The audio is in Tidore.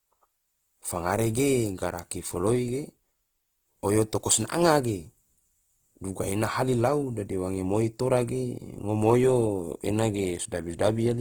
fangare ge garaki folai ge, oyo toko sinanga ge duga ena hali lau, dadi wange moi tora ge ngom oyo ena ge sodabi sodabi yali